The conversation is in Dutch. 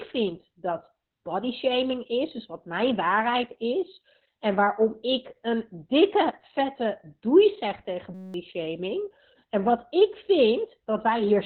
vind dat shaming is, dus wat mijn waarheid is. En waarom ik een dikke, vette doei zeg tegen bodyshaming. En wat ik vind dat wij hier